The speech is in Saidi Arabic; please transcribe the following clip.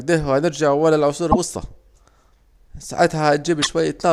اكده هنرجعوا ولا العصور الوسطى، ساعتها